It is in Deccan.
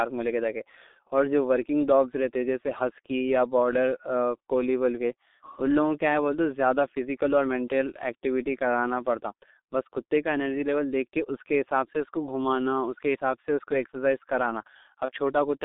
پارک میں لے کے جا کے。اور جو ورکنگ ڈاگز رہتے جیسے ہسکی یا بورڈر کولی، بلکہ اُن لوگن کیا ہے بولتے زیادہ فزیکل اور منٹل ایکٹیویٹی کرانا پڑتا。بس کتے کا انرجی لیول دیکھ کے، اس کے حساب سے اس کوں گھومانا، اس کے حساب سے اس کوں ایکسرسائز کرانا。اب چھوٹا کتا،